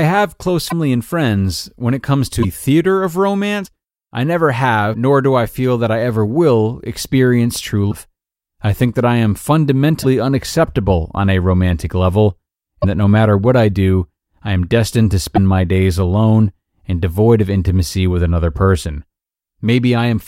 have close family and friends, when it comes to the theater of romance, I never have, nor do I feel that I ever will, experience true love. I think that I am fundamentally unacceptable on a romantic level, and that no matter what I do, I am destined to spend my days alone and devoid of intimacy with another person. Maybe I am